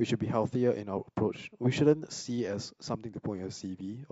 we should be healthier in our approach we shouldn't see as something depoint at C_V